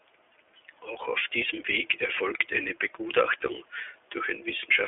Auch auf diesem Weg erfolgt eine Begutachtung durch ein